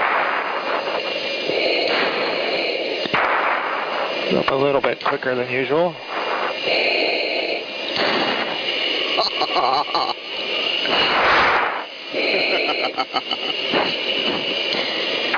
up a little bit quicker than usual.